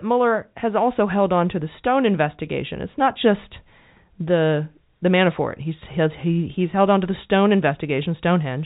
Mueller has also held on to the Stone investigation. It's not just the the Manafort. He's he's, he, he's held onto the Stone investigation, Stonehenge,